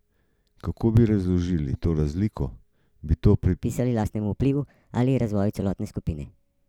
Kako bi razložili to razliko, bi to pripisali lastnemu vplivu ali razvoju celotne skupine?